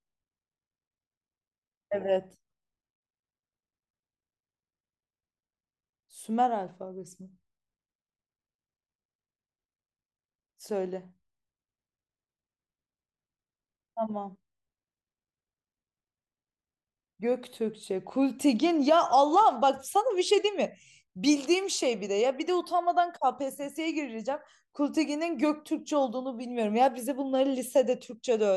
Evet. Sümer alfabesi mi? Söyle. Tamam. Göktürkçe, Kultigin ya Allah'ım bak sana bir şey diyeyim mi? Bildiğim şey bir de ya bir de utanmadan KPSS'ye gireceğim. Kultigin'in Göktürkçe olduğunu bilmiyorum. Ya bize bunları lisede Türkçe'de